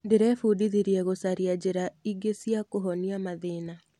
Ndĩrebundithirie gũcaria njĩra ingĩ cia kũhonia mathĩna.